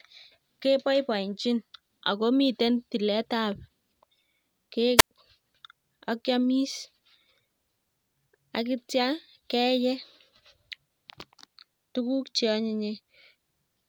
keboiboienchin agomiten tiletab kekit akiamis, akitia keye tuguuk che anyinyen.